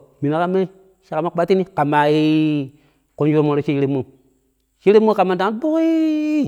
minu ƙammai shi ƙamma kpattini ƙamma ii ƙunji rocco sherepmom, sherepmo ƙamma dang tuƙu-i-i